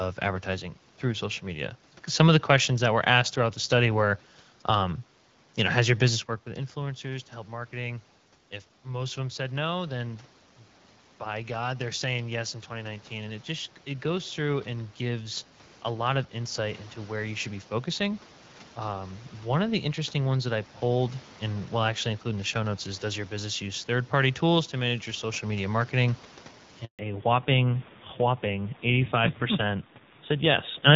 of advertising through social media. Some of the questions that were asked throughout the study were um, you know, has your business worked with influencers to help marketing? If most of them said no, then by God, they're saying yes in 2019. And it just it goes through and gives a lot of insight into where you should be focusing. Um, one of the interesting ones that I pulled and will actually include in the show notes is Does your business use third party tools to manage your social media marketing? And a whopping, whopping 85% said yes. And I